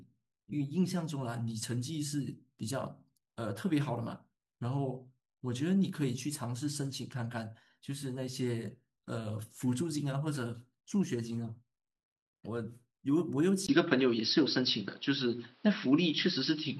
因为印象中啊，你成绩是比较呃特别好的嘛，然后我觉得你可以去尝试申请看看，就是那些呃辅助金啊或者助学金啊。有我有几个朋友也是有申请的，就是那福利确实是挺